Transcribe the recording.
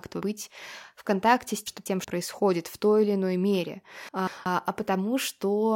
как-то быть в контакте с тем, что происходит в той или иной мере, а, а потому что